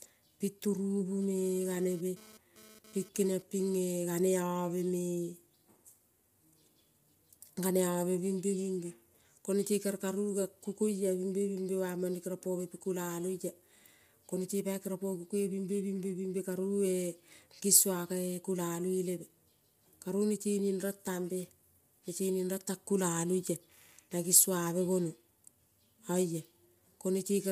pi turavu me ganebe, pi kiniong pinge gane ave me, gane ave bimbe bimbe. Ko nete kere karu kang kukoia bimbe bimbe bamang ne kereng pobe piko la aloia. Ko nete pai keriong po kukoi bimbe, bimbe, bimbe karovue kisua kae kulalui lebe karu nete nendrong tambe. Nete nendrong tang kulaluia na gisuave gonong oia. ko nete